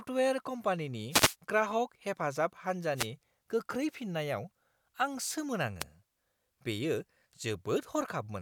Software कम्पानिनि ग्राहक हेफाजाब हान्जानि गोख्रै फिननायाव आं सोमोनाङो। बेयो जोबोद हरखाबमोन!